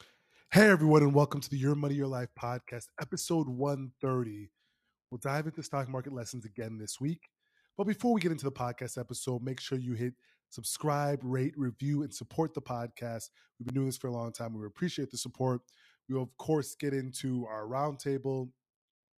Hey, everyone, and welcome to the Your Money, Your Life podcast, episode 130. We'll dive into stock market lessons again this week. But before we get into the podcast episode, make sure you hit subscribe, rate, review, and support the podcast. We've been doing this for a long time. We appreciate the support. We will, of course, get into our roundtable